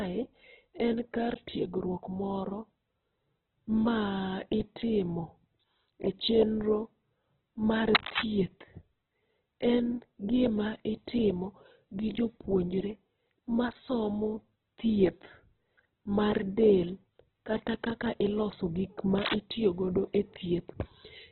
mae en kar tiegruok moro ma itimo e chenro mar thieth, en gima itimo gi jopuonjre masomo thieth mar del kata kaka iloso gik ma itiyo godo e thieth